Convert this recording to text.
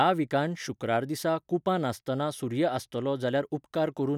विकांत शु्क्रार दिसा कुपां नासतना सूर्य आसतलो जाल्यार उपकार करून